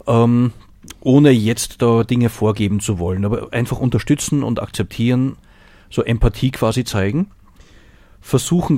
Ähm, ohne jetzt da Dinge vorgeben zu wollen, aber einfach unterstützen und akzeptieren, so Empathie quasi zeigen, versuchen